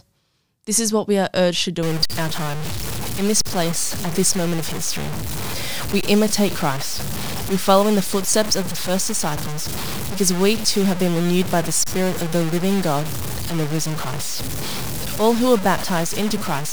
this is what we are urged to do in our time, in this place, at this moment of history. We imitate Christ. We follow in the footsteps of the first disciples because we too have been renewed by the Spirit of the living God and the risen Christ. All who are baptized into Christ